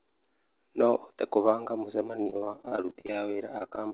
No ũhote kũbanga mũcemanio na aruti a wĩra a kambuni